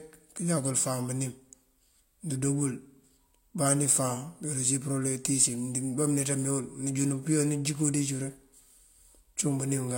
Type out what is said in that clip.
këjákul fáan bënim ndëdoo bul. Ubandi fáan uruka cí ipërobëlëm itíis yuŋ bamëneţe mee wul nëjund pëpibanu jiko dícul, cúun bënim